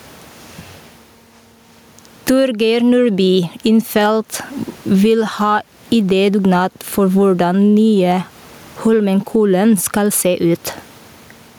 Torgeir Nordby, innfelt, vil ha idédugnad for hvordan nye Holmenkollen skal se ut.